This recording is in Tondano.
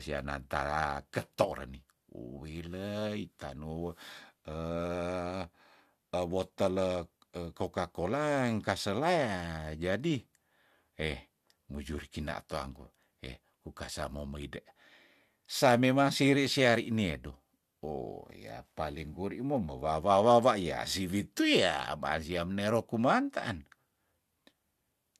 sianata ketoroni woilei tanowe ewotelek koka kola engkasela ya jadi heh mujur cina atoangkuwa heh kukasamou moide samemang siri seari nie doh oyah paling kuri mome wawawawaya si witu yah ba siam menero kuman kaan